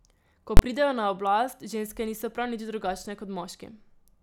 Ko pridejo na oblast, ženske niso prav nič drugačne kot moški.